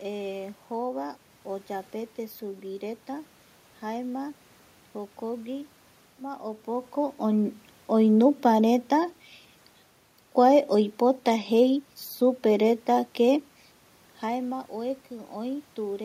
jova oyapete sugui reta jaema jokogui opoko oinipareta kua oipota jei supereta que jaema oeki oi tureta